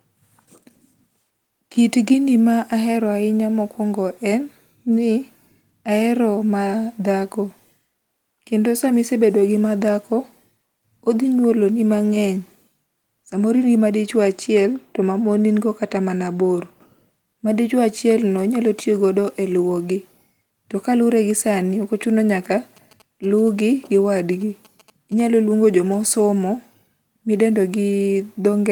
kit gini ma ahero ahinya mokuongo en ni ahero madhako, kendo sama isebedo gi madhako, odhi nyuolo ni mang'eny samoro in gi madichuo achiel to ma mon in go kata mana aboro, ma dichuo achiel no inyalo tiyo go kata e luwo gi ,to kaluwore gi sani ok ochuno ni nyaka lugi gi wadgi inyalo luongo jomo somo miluongo gi dho